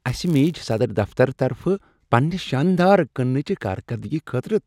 اسہ میج صدر دفتر طرفہٕ پننہ شاندار کٕننٕچہ کارکردگی خٲطرٕ